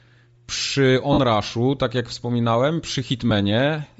Przy Onrushu, tak jak wspominałem, przy Hitmanie